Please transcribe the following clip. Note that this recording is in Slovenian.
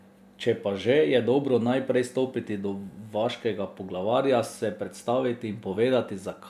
Če pa že, je dobro najprej stopiti do vaškega poglavarja, se predstaviti in povedati,